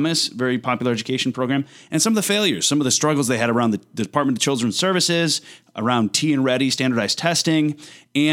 Promise, very popular education program, and some of the failures, some of the struggles they had around the, the Department of Children's Services, around TNReady standardized testing, and